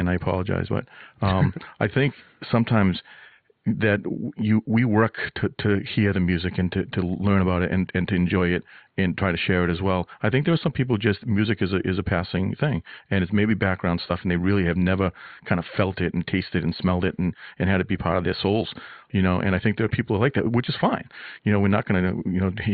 I apologize, but um, I think sometimes – that you we work to, to hear the music and to, to learn about it and, and to enjoy it and try to share it as well. I think there are some people just music is a is a passing thing and it's maybe background stuff and they really have never kind of felt it and tasted and smelled it and, and had it be part of their souls. You know, and I think there are people like that, which is fine. You know, we're not gonna you know